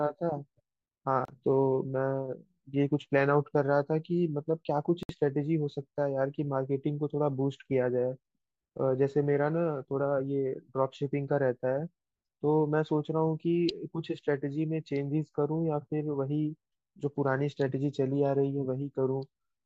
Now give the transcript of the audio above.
रहा था हाँ तो मैं ये कुछ प्लान आउट कर रहा था कि मतलब क्या कुछ स्ट्रेटेजी हो सकता है यार कि मार्केटिंग को थोड़ा बूस्ट किया जाए अ, जैसे मेरा ना थोड़ा ये ड्रॉप शिपिंग का रहता है तो मैं सोच रहा हूँ कि कुछ स्ट्रेटजी में चेंजेस करूँ या फिर वही जो पुरानी स्ट्रेटजी चली आ रही है वही करूँ